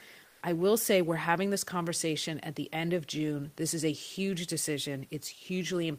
I will say we're having this conversation at the end of June. This is a huge decision, it's hugely